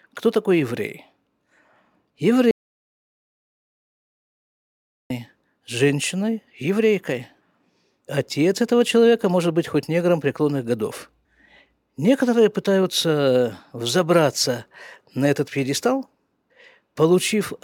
Кто такой еврей? Еврей женщиной, еврейкой. Отец этого человека может быть хоть негром преклонных годов. Некоторые пытаются взобраться на этот пьедестал, получив